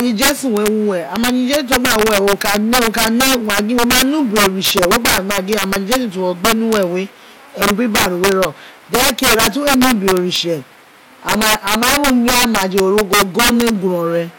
ijesu re wu uwere amaje ijesu to gba wu uwere we wo ka ne wo ka ne wo wa gi wo ma ne ubi ontse wo ma gin amaje ijesu ti wo abe ni uwere we erubiba ren o dereke ina ti we ne ubi oritse ama even ni amaje origho ogho ni ughuronrr. e re